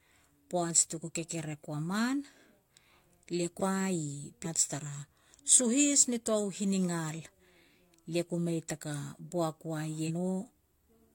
Poaj tuku kekerek wa man, lia tapa i Petats, tara suhis nitoa u hiningal. Elia ku mei taka boak wa ien Sohano,